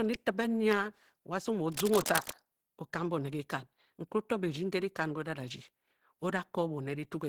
nang gi tìbé naa, wasung mu o zonghe o- tca o- kam bone, ke dikan nkere oto, birding ke dukan nke. o- da da rdi o- da ko bone ki tu ke